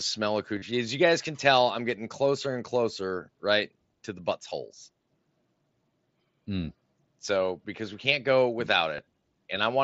smell of coochie. As you guys can tell, I'm getting closer and closer, right, to the butts holes. Mm. So because we can't go without it, and I want